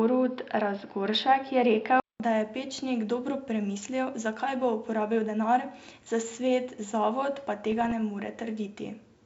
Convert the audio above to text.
Borut Razgoršek, je rekel, da je Pečnik dobro premislil, za kaj bo porabil denar, za svet zavod pa tega ne more trditi.